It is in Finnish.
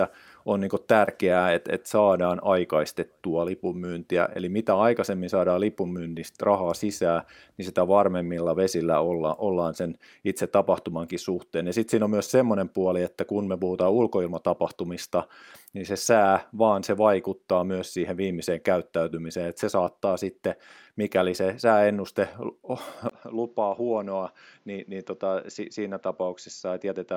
on niin tärkeää, että, että saadaan aikaistettua lipunmyyntiä. Eli mitä aikaisemmin saadaan lipunmyynnistä rahaa sisään, niin sitä varmemmilla vesillä olla, ollaan sen itse tapahtumankin suhteen. Ja sitten siinä on myös semmoinen puoli, että kun me puhutaan ulkoilmatapahtumista, niin se sää, vaan se vaikuttaa myös siihen viimeiseen käyttäytymiseen. Että se saattaa sitten, mikäli se sääennuste lupaa huonoa, niin, niin tota, si, siinä tapauksessa, että jätetään,